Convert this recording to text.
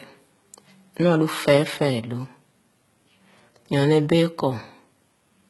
nu ālu teetee lōō nyorne bēē ko